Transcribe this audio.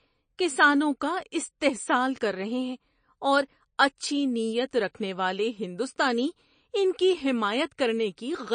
کسانوں کا استحصال کر رہے ہیں اور اچھی نیت رکھنے والے ہندوستانی ان کی حمایت کرنے کی